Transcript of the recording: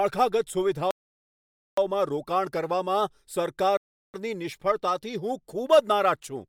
માળખાગત સુવિધાઓમાં રોકાણ કરવામાં સરકારની નિષ્ફળતાથી હું ખૂબ જ નારાજ છું.